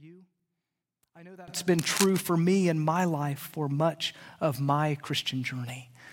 you? I know that's been true for me in my life for much of my Christian journey.